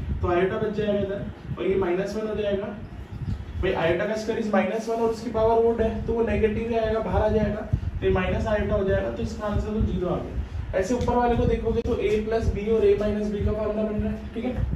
तो आयोटा बच जाएगा इधर और ये माइनस वन हो जाएगा भाई और उसकी पावर वोट है तो वो नेगेटिव आएगा बाहर आ जाएगा तो माइनस आयोटा हो जाएगा तो इसका आंसर तो जीरो आ गया ऐसे ऊपर वाले को देखोगे तो ए प्लस बी और ए माइनस बी का फॉर्मूला बन रहा है ठीक